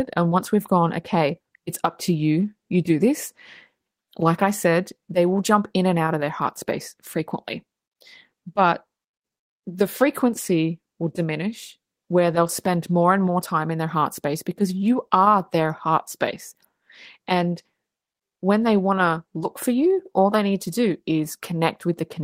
and once we've gone, okay, it's up to you. You do this. Like I said, they will jump in and out of their heart space frequently. But the frequency will diminish where they'll spend more and more time in their heart space because you are their heart space. And when they want to look for you, all they need to do is connect with the